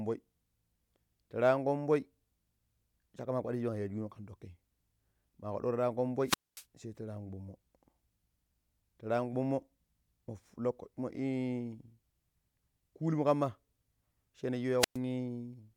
tere an koonvoi caƙƙa ƙpadɗiji pang yajukunung ƙan ɗoƙi ma ƙpaduƙo terean ƙoonvoi sai tere an gbummo ter an gbummo mo'o moii ƙulimu ƙamma shene shii weƙon ii